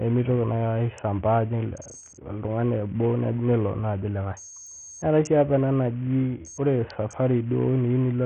pemeitoki naa aisambaa ajing' oltungani obo nelo naa ajing' likae, naaku esiaai apa ana najii ore safari duo eniyeu nilo